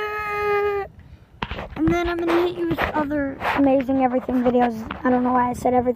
yeah! And then I'm gonna hit you with other amazing everything videos. I don't know why I said everything